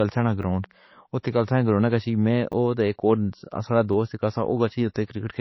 دا گراؤنڈ اُتھے کل سنگرام نے کہا کہ میں تے اک تے دوست دا سا اُگتی ہے۔ ٹیک کرکٹ